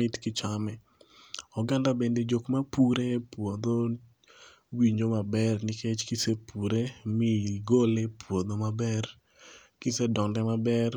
omit kichame. Oganda bende jok mapure e puodho winjo maber nikech kisepure migole e puodho maber kisedonde maber